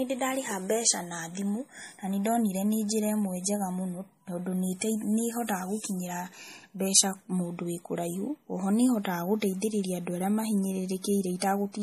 ndĩ ndarĩha mbeca na thimũ na nĩ ndonire nĩ njĩra ĩmwe njega mũno tondũ nĩ ĩhotaga gũkinyĩra mbeca mũndũ wĩkũraihu, oho nĩ ĩhotaga gũteithĩrĩria andũ arĩa mahinyĩrĩrĩkĩire itegũtinda